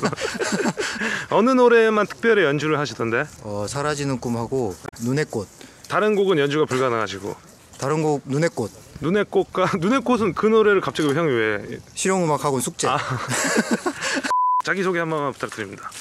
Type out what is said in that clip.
어느 노래만 특별히 연주를 하시던데? 어, 사라지는 꿈하고 눈의 꽃. 다른 곡은 연주가 불가능하시고 다른 곡 눈의 꽃. 눈의 꽃과 눈의 꽃은 그 노래를 갑자기 형이 왜? 실용음악학원 숙제. 아. 자기소개 한 번만 부탁드립니다